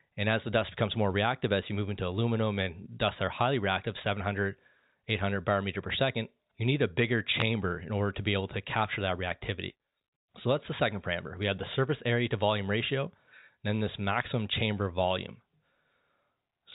And as the dust becomes more reactive, as you move into aluminum and dusts are highly reactive, 700, 800 bar meter per second, you need a bigger chamber in order to be able to capture that reactivity. So that's the second parameter. We have the surface area to volume ratio, and then this maximum chamber volume. So